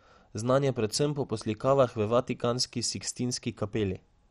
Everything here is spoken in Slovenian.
Znan je predvsem po poslikavah v vatikanski Sikstinski kapeli.